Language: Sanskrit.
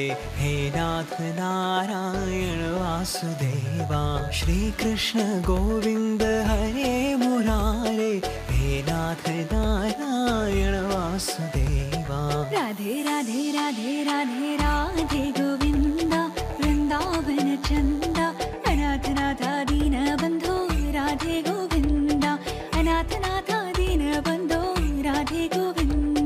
हे नाथ नारायण वासुदेवा श्रीकृष्ण गोविन्द हरे मुरारे हे नाथ नारायण वासुदेवा राधे राधे राधे राधे राधे गोविन्द वृन्दावन चन्द अनाथनाथादीन बन्धो राधे गोविन्द अनाथनाथा दीन